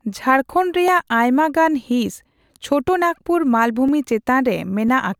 ᱡᱷᱟᱲᱠᱷᱚᱸᱰ ᱨᱮᱭᱟᱜ ᱟᱭᱢᱟ ᱜᱟᱱ ᱦᱤᱸᱥ ᱪᱷᱳᱴᱚ ᱱᱟᱜᱽᱯᱩᱨ ᱢᱟᱞᱵᱷᱩᱢᱤ ᱪᱮᱛᱟᱱᱨᱮ ᱢᱮᱱᱟᱜ